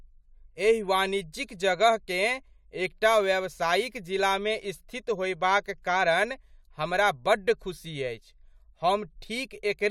एहि वाणिज्यिक जगहकेँ एकटा व्यावसायिक जिलामे स्थित होएबाक कारण हमरा बड्ड खुशी अछि। हम ठीक एकरे